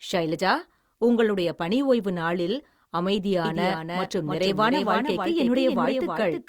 ஷைலஜா, உங்களுடைய பணிஓய்வு நாளில் அமைதியான மற்றும் நிறைவான வாழ்க்கைக்கு என்னுடைய வாழ்த்துகள்.